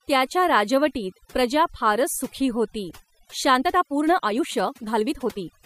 त्याच्या राजवटीत प्रजा फारच सुखी होती, शांततापूर्ण आयुष्य घालवीत होती.